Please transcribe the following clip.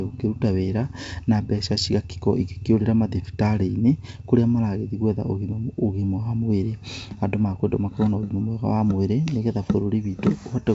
gũkĩruta wĩra, na mbeca ciao ingĩkĩũrĩra mathibitarĩini kũrĩa marathiĩ gwetha ũgima wa mwĩrĩ. Andũ mekwendwo makorwo na ũgima mwega wa mwĩrĩ nĩgetha bũrũri witũ ũhote